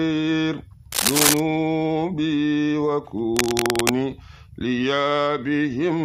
ذنوبي وكوني لي بهم